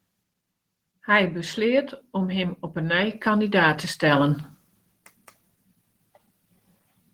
Hy besleat om him op 'e nij kandidaat te stellen.